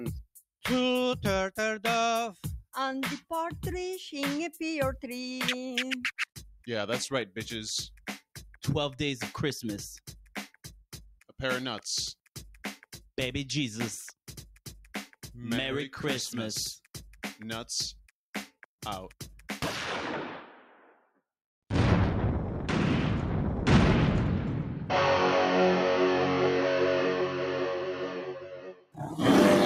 Two turtle doves. And the partridge in a pear tree. Yeah, that's right, bitches. Twelve days of Christmas. A pair of nuts. Baby Jesus. Merry, Merry Christmas. Christmas. Nuts out.